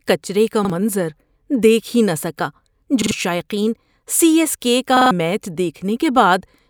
کچرے کا منظر دیکھ ہی نہ سکا جو شائقین سی ایس کے کا میچ دیکھنے کے بعد